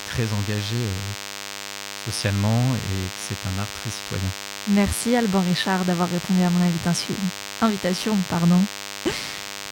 très engagé euh, socialement et que c'est un art très citoyen. Merci Alban Richard d'avoir répondu à mon invitation. Invitation, pardon